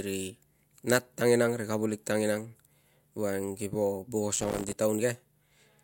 ri nat tanginang kavulik tanginang voiang kipo buk osongon si taun ke.